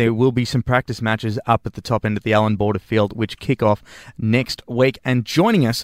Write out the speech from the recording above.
there will be some practice matches up at the top end of the Allan Border Field, which kick off next week. And joining us